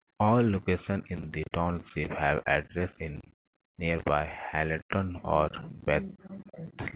All locations in the township have addresses in nearby Hellertown or Bethlehem.